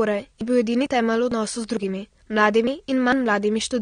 Tore je bil edini temelj odnosov z drugimi, mladimi in manj mladimi